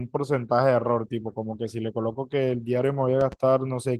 porcentaje de error, tipo, como que si le coloco que el diario me voy a gastar, no sé,